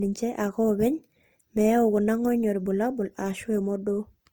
ninche ake oopeny, mayau kuna ng'onyo ilbulabul aashu emodoo.